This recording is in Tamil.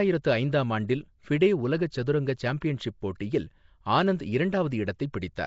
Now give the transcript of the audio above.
இரண்டாயிரத்து ஐந்தாம் ஆண்டில், ஃபிடே உலக சதுரங்க சாம்பியன்ஷிப் போட்டியில், ஆனந்த் இரண்டாவது இடத்தைப் பிடித்தார்,